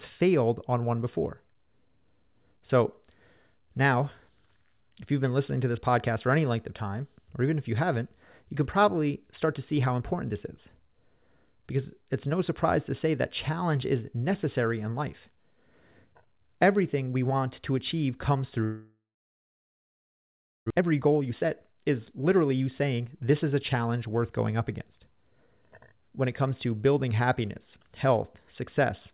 failed on one before. So now, if you've been listening to this podcast for any length of time, or even if you haven't, you can probably start to see how important this is. Because it's no surprise to say that challenge is necessary in life. Everything we want to achieve comes through Every goal you set is literally you saying, This is a challenge worth going up against. When it comes to building happiness, health, success,